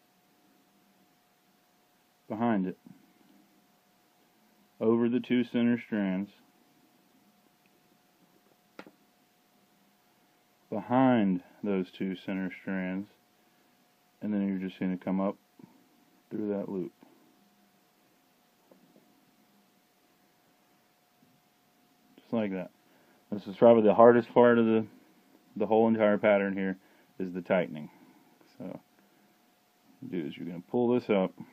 behind it. Over the two center strands. Behind those two center strands. And then you're just gonna come up through that loop. Just like that. This is probably the hardest part of the the whole entire pattern here is the tightening. So do is you're going to pull this up,